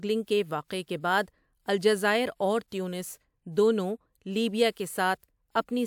کے واقعے کے بعد الجزائر اور تیونس دونوں لیبیا کے ساتھ اپنی